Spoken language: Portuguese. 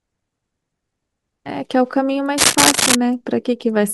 é que é o caminho mais fácil, né? Para que que vai